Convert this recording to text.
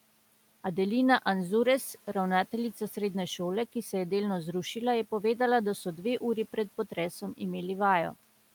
Adelina Anzures, ravnateljica srednje šole, ki se je delno zrušila, je povedala, da so dve uri pred potresom imeli vajo.